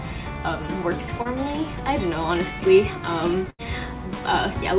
Um, works for me. I don't know, honestly. Um, uh, yeah,